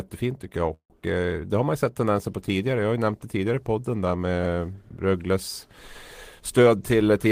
jättefint tycker jag och eh, det har man ju sett tendenser på tidigare. Jag har ju nämnt det tidigare i podden där med Rögles stöd till, till